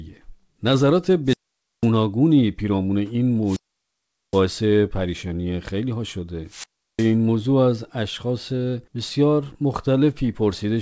نظرات گوناگونی پیرامون این موضوع باعث پریشانی خیلی ها شده موضوع از اشخاص بسیار مختلفی پرسیده